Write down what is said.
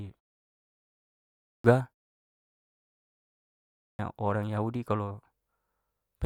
juga orang yahudi kalau